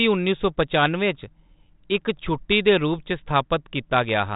उन्नी सौ पचानुएं च इक छुट्टी दे रूप च स्थापत कीता गेआ